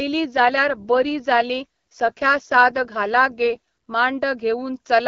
आयली जाल्यार बरी जाली सख्या साद घाला गे मांड घेवून चला